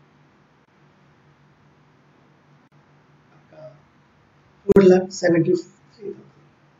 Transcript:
good luck seventy